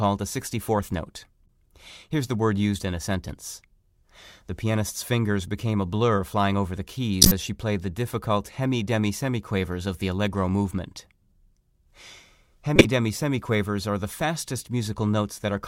called a 64th note. Here's the word used in a sentence. The pianist's fingers became a blur flying over the keys as she played the difficult hemi-demi semiquavers of the allegro movement. Hemi-demi semiquavers are the fastest musical notes that are